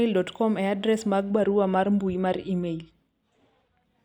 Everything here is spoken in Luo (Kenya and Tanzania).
dot kom e adres mag barua mar mbui mar email